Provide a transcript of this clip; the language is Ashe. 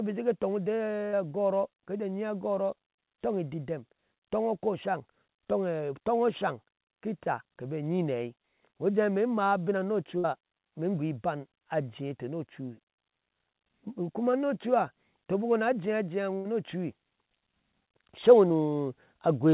bik ke shige tongy udai a goro tongyiididem tongye okoshan tongue osan ki taah ke bayi na aai, imɛɛ inmaach abinhano nochuha imeeh gui ibannajeete nochui, kuma nochuha imeeh gui ibannajeete nochui kuma odchuiha a jiya jiya nochuha saiwooh na gui